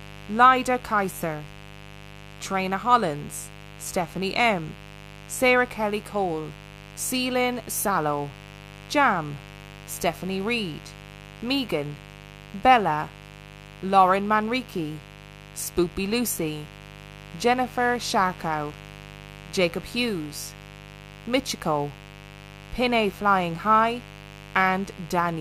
Lida Kaiser, Trina Hollins, Stephanie M., Sarah Kelly Cole, Celine Sallow, Jam, Stephanie Reed, Megan, Bella, Lauren Manrique, Spoopy Lucy, Jennifer Sharkow, Jacob Hughes, Michiko, Pinay Flying High, and Daniel.